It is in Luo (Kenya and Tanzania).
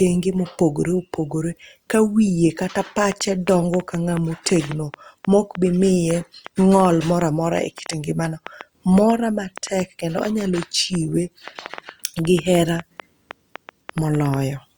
okenge mopogore opogore ka wiye kata pache dongo ka ng'a motegno mok bimiye ng'ol mora mora e kit ngimane. Mora matek kendo anyalo chiwe gi hera moloyo.